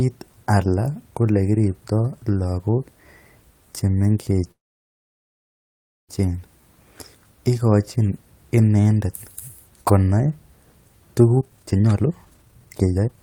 kiit alaa ko elekiripto lokok chemengechen, ikochin inendet konai tukuk chenyolu keyoe